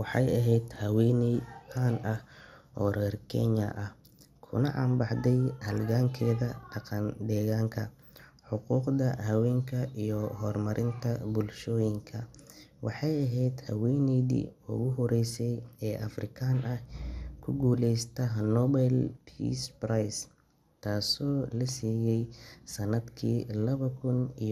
waxay ahayd haweeney caan ah oo reer Kenya ah, kuna caan baxday halgankeeda dhanka deegaanka, xuquuqda haweenka, iyo horumarinta bulshooyinka. Waxay ahayd haweeneydii ugu horreysay ee Afrikaan ah ee ku guuleysata Nobel Peace Prize, taasoo la siiyay sanadkii laba kun